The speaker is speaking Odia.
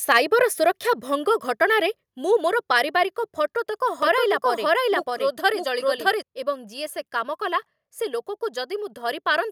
ସାଇବର ସୁରକ୍ଷା ଭଙ୍ଗ ଘଟଣାରେ ମୁଁ ମୋର ପାରିବାରିକ ଫଟୋତକ ହରାଇଲା ପରେ ମୁଁ କ୍ରୋଧରେ ଜଳିଗଲି, ଏବଂ ଯିଏ ସେ କାମ କଲା, ସେ ଲୋକକୁ ଯଦି ମୁଁ ଧରି ପାରନ୍ତି!